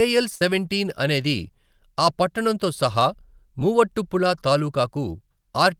KL seventeen అనేది ఆ పట్టణంతో సహా మూవట్టుపుళా తాలూకాకు